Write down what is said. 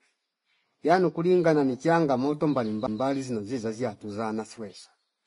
yanu kulinga nani changamoto mbali mbali zino zizoziya tuzana sweswe